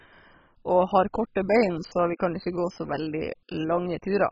Og har korte bein, så vi kan ikke gå så veldig lange turer.